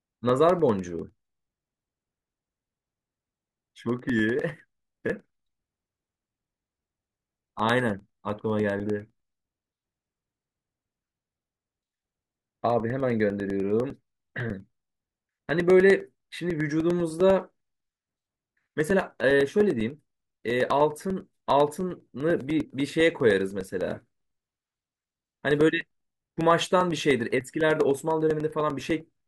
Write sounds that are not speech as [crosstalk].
nazar boncuğu. Çok iyi. [laughs] Aynen. Aklıma geldi. Abi hemen gönderiyorum. [clears throat] Hani böyle şimdi vücudumuzda mesela e, şöyle diyeyim. E, altın altını bir bir şeye koyarız mesela. Hani böyle kumaştan bir şeydir. Eskilerde Osmanlı döneminde falan bir şey